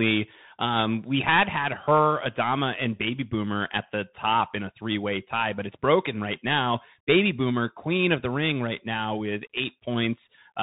um, we had had her, Adama, and Baby Boomer at the top in a three-way tie, but it's broken right now. Baby Boomer, queen of the ring right now with eight points.